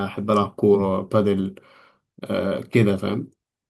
أحب ألعب كورة بادل آه كده فاهم